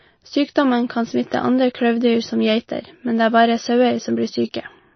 Sykdommen kan smitte andre klauvdyr som geiter, men det er bare sauer som blir syke.